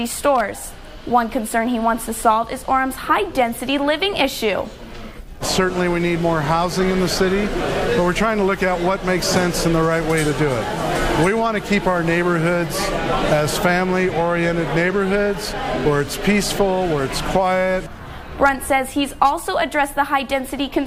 these stores. One concern he wants to solve is Orem's high density living issue. Certainly we need more housing in the city, but we're trying to look at what makes sense and the right way to do it. We want to keep our neighborhoods as family-oriented neighborhoods where it's peaceful, where it's quiet. Brunst says he's also addressed the high density